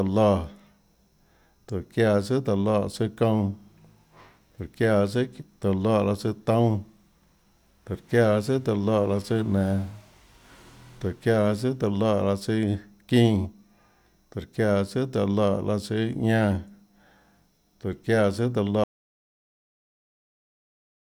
loè, tóhå çiáã raâ tsùà tóå loè tsùà çounã, tóhå çiáã raâ tsùà tóå loè raâ tsùà toúnâ, tóhå çiáã raâ tsùà tóå loè raâ tsùà nenå, tóhå çiáã raâ tsùà tóå loè raâ tsùàçínã, tóhå çiáã raâ tsùà tóå loè raâ tsù ñánã, tóhå çiáã raâ tsùà tóå loè